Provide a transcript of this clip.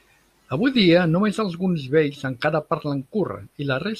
Avui dia només alguns vells encara parlen kurd i la